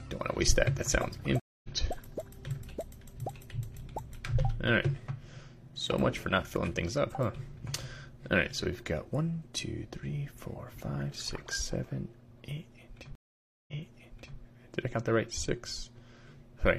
Don't want to waste that. That sounds important. Alright. So much for not filling things up, huh? All right, so we've got one, two, three, four, five, six, seven, eight. Did I count that right? Six. Sorry,